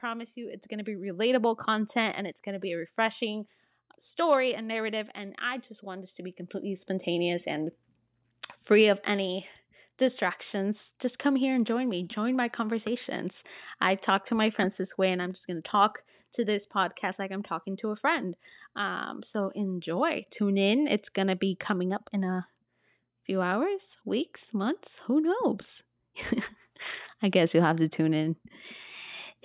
promise you, it's going to be relatable content and it's going to be refreshing story and narrative. And I just want this to be completely spontaneous and free of any distractions, just come here and join me. Join my conversations. I talk to my friends this way, and I'm just going to talk to this podcast like I'm talking to a friend. Um, so enjoy. Tune in. It's going to be coming up in a few hours, weeks, months. Who knows? I guess you'll have to tune in.